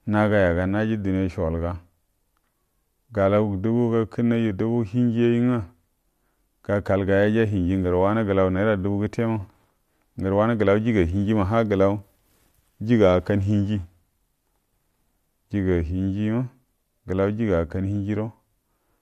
Nagayaga naji duniya sholga galau dubu gakənnəiju dubu hinjiyayi nga gakal gayaja hinji ngə wanə gəlnu naira dubu gətema ngrə wanə gəlau jiga hinjina ha glau jiga akanə hiji jiga hinjima glau jiga akanə hinjire